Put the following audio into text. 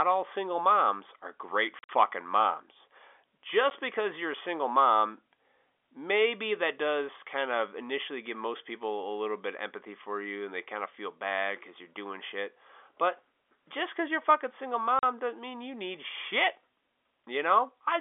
all single moms are great fucking moms. Just because you're a single mom maybe that does kind of initially give most people a little bit of empathy for you and they kind of feel bad because you're doing shit. But just because you're fucking single mom doesn't mean you need shit. You know, I've